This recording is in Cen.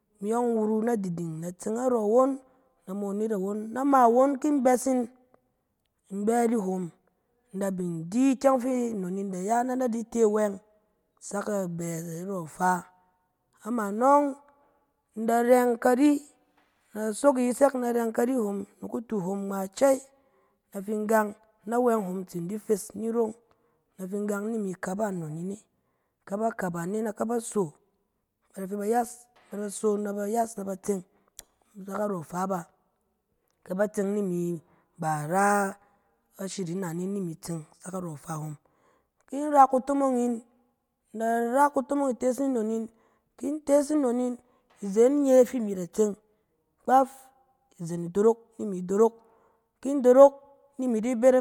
Imi ƴɔng in wuru na diding in tseng narɔ won, na mon yit awon. Ama won ki in bɛ yin, in bɛ ari hom, na bin di ikyɛng fi inon in da ya, na na di te wɛng sak a bɛ arɔ fa. Ama nɔng, in da rɛng kari, na sok ishɛk na rɛng kari hom, ni kutu hom ngma cɛy. Na fin gang nawɛng hom tsin di fes ni rong, na fin gang ni in kaba inon in ne. Ka ba kaba ne, na ka ba so. Ba da fɛ ba yas, na so na ba yas, na ba tseng sak narɔ ifa bá. Ka ba tse ni imi kpa ra ashiri a nan in ni imi tseng sak narɔ ifa hom. Ki in ra kutomong yin, na ra kutomong itees inon in, ki in tees inon in, izen nye fin in da tse, kpaf izen idorok, ni imi dorok, kin in dorok ni imi di berem